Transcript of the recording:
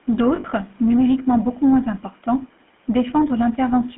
D'autres, numériquement beaucoup moins important, défendent l'intervention